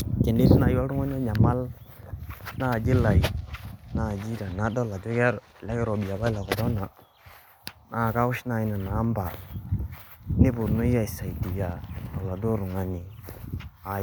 nenetii nayii oltung'ani onyamal naaji tenadol ajo keeta ele irobi apa le corona naa kawosh nayii nena ampa neponui aisaidia oladuo tung'ani